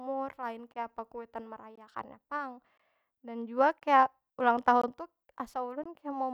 umur, lain kayapa kuitan merayakannya pang. Dan jua kaya, ulang tahun tu asa ulun kaya momen